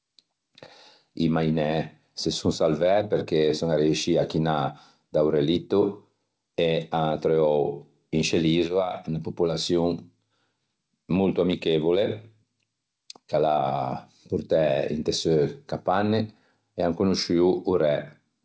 i mainæ se son sarvæ perché son arreiscii à chinâ da-o relitto e an attreuou in sce l'isoa unna popolaçion molto amichevole ch'a l'à portæ inte seu capanne e an conosciuo o re